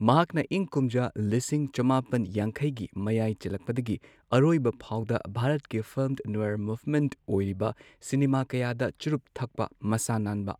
ꯃꯍꯥꯛꯅ ꯏꯪ ꯀꯨꯝꯖꯥ ꯂꯤꯁꯤꯡ ꯆꯃꯥꯄꯟ ꯌꯥꯡꯈꯩꯒꯤ ꯃꯌꯥꯏ ꯆꯜꯂꯛꯄꯗꯒꯤ ꯑꯔꯣꯏꯕ ꯐꯥꯎꯗ, ꯚꯥꯔꯠꯀꯤ ꯐꯤꯜꯝ ꯅꯣꯏꯔ ꯃꯨꯚꯃꯦꯟꯠ ꯑꯣꯏꯔꯤꯕ ꯁꯤꯅꯦꯃꯥ ꯀꯌꯥꯗ ꯆꯨꯔꯨꯞ ꯊꯛꯄ ꯃꯁꯥ ꯅꯥꯟꯕ